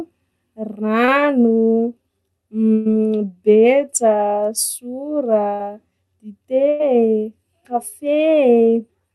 rano, betsa, sora, dite, kafe.